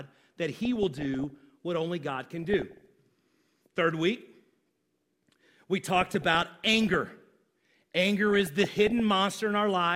that He will do what only God can do. Third week, we talked about anger. Anger is the hidden monster in our lives